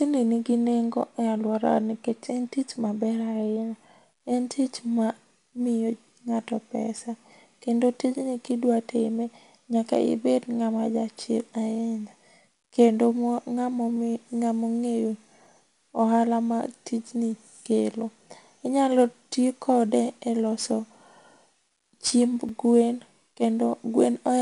nigi nengo e aluora nikech en tich mabe ahinya, en tich ma miyo ngato pesa kendo tijni kidwa time nyaka ibed ngama ja chir ahinya kendo ngama ongeyo ohala ma tijni kelo. Inyalo tii kode e loso chiemb gwen kendo gwen